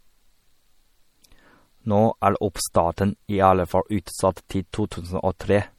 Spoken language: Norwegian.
Nå er oppstarten i alle fall utsatt til 2003.